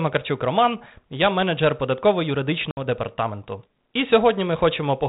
Макарчук Роман, я менеджер податково-юридичного департаменту. І сьогодні ми хочемо